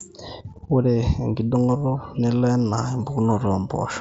ore enkidong'oto nelo enaa empukunoto empooshoi